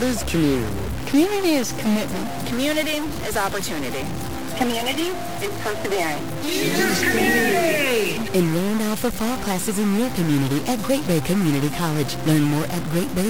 is community? Community is commitment. Community is opportunity. Community is perseverance. Community! Enroll now for fall classes in your community at Great Bay Community College. Learn more at